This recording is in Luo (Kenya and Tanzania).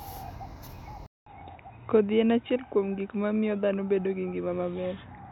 Kodhi en achiel kuom gik mamiyo dhano bedo gi ngima maber.